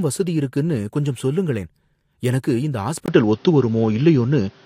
வசதி இருக்குனு கொஞ்சம் சொல்லுங்களேன், எனக்கு இந்த ஹாஸ்பிடல் ஒத்து வருமோ இல்லையோன்னு